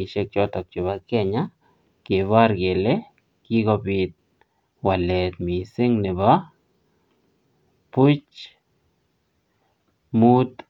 chotoon chebo Kenya kebaar kele kele kikobiit waleet missing nebo buuch muut